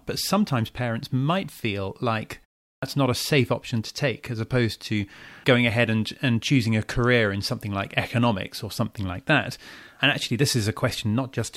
but sometimes parents might feel like that's not a safe option to take as opposed to going ahead and, and choosing a career in something like economics or something like that and actually, this is a question not just